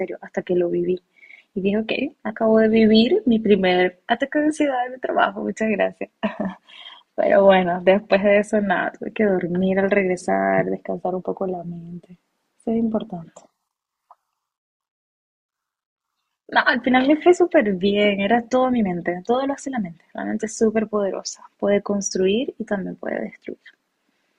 serio hasta que lo viví. Y dije, ok, acabo de vivir mi primer ataque de ansiedad en mi trabajo, muchas gracias. Pero bueno, después de eso, nada, tuve que dormir al regresar, descansar un poco la mente. Eso es importante. No, al final me fue súper bien, era todo mi mente, todo lo hace la mente. La mente es súper poderosa, puede construir y también puede destruir.